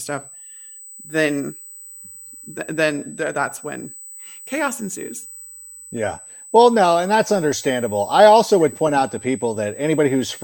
stuff, then th- then th- that's when chaos ensues. Yeah. Well, no, and that's understandable. I also would point out to people that anybody who's